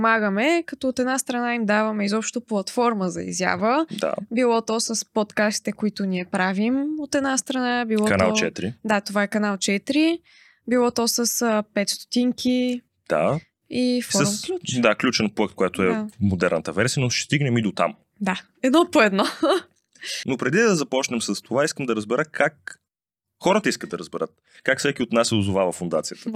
помагаме, като от една страна им даваме изобщо платформа за изява. Да. Било то с подкастите, които ние правим от една страна. Било канал 4. То... Да, това е канал 4. Било то с 5 стотинки. Да. И форум с, ключ. Да, ключен плък, което е да. модерната версия, но ще стигнем и до там. Да, едно по едно. Но преди да започнем с това, искам да разбера как Хората искат да разберат. Как всеки от нас се озовава фундацията?